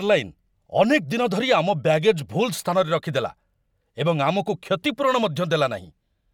airline ଅନେକ ଦିନ ଧରି ଆମ ବ୍ୟାଗେଜ୍ ଭୁଲ୍ ସ୍ଥାନରେ ରଖିଦେଲା ଏବଂ ଆମକୁ କ୍ଷତିପୂରଣ ମଧ୍ୟ ଦେଲା ନାହିଁ,